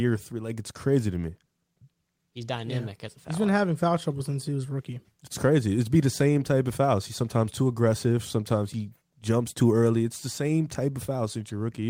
year three. Like it's crazy to me. He's dynamic yeah. as a foul. He's been having foul trouble since he was rookie. It's crazy. It's be the same type of fouls. He's sometimes too aggressive. Sometimes he jumps too early. It's the same type of foul since your rookie year.